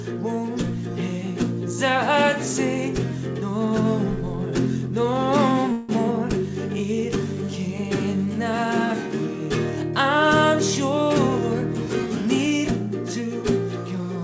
won't hesitate, no no more. It cannot wait. I'm sure you need to your